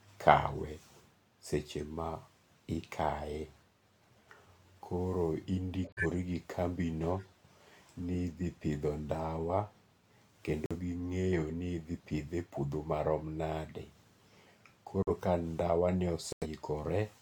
kawe seche ma ikaye, koro indikoro gi kambino nithipitho ndawa, kendo gingeyo ni ithipithe e puotho marom nade, koro ka ang' ndawani oseikore